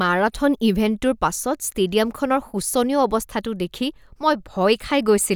marathon ইভেণ্টটোৰ পাছত ষ্টেডিয়ামখনৰ শোচনীয় অৱস্থাটো দেখি মই ভয় খাই গৈছিলোঁ